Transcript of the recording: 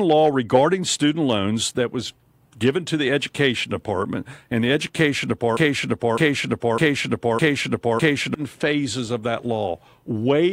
law regarding student loans that was given to the education department, and the education department phases of that law. Waive